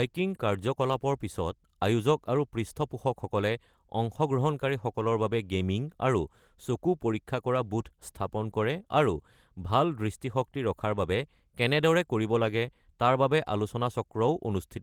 hiking কাৰ্যকলাপৰ পিছত, আয়োজক আৰু পৃষ্ঠপোষকসকলে অংশগ্ৰহণকাৰীসকলৰ বাবে গেমিং আৰু চকু পৰীক্ষা কৰা বুথ স্থাপন কৰে আৰু ভাল দৃষ্টিশক্তি ৰখাৰ বাবে কেনেদৰে কৰিব লাগে তাৰ বাবে আলোচনা চক্ৰও অনুষ্ঠিত